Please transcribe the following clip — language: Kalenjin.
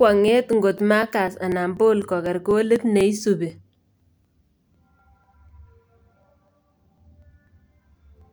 kwanget ngot Marcus ana Paul koker golit neisubi.